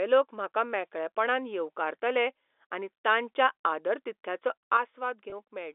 लोक म्हाका मेकळेपणान येवकारतले आनी तांच्या आदरातिथ्याचो आस्वाद घेवंक